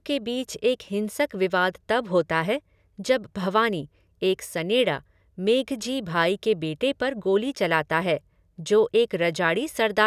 के बीच एक हिंसक विवाद तब होता है जब भवानी, एक सनेड़ा, मेघजी भाई के बेटे पर गोली चलाता है, जो एक रजाड़ि सरदार